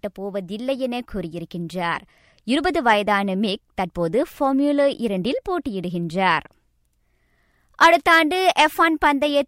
காட்டப் போவதில்லை என கூறியிருக்கின்றார் இருபது வயதான மிக் தற்போது ஃபார்முலா இரண்டில் போட்டியிடுகின்றார் அடுத்த ஆண்டு எஃப் ஒன் பந்தயத்தில்